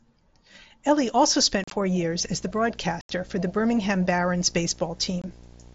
Eli also spent four years as the broadcaster for the Birmingham Barons baseball team.